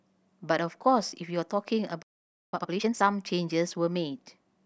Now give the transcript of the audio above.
but of course if you're talking about population some changes were made